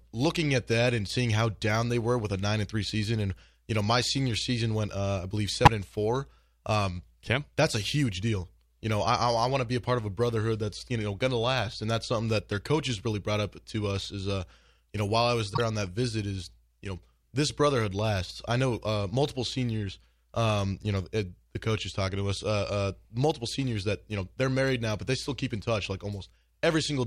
looking at that and seeing how down they were with a nine and three season, and you know my senior season went uh, I believe seven and four. Um, Kim, that's a huge deal. You know, I, I, I want to be a part of a brotherhood that's you know gonna last, and that's something that their coaches really brought up to us. Is uh, you know, while I was there on that visit, is you know this brotherhood lasts. I know uh, multiple seniors. Um, you know, it, the coach is talking to us. Uh, uh, multiple seniors that you know they're married now, but they still keep in touch. Like almost every single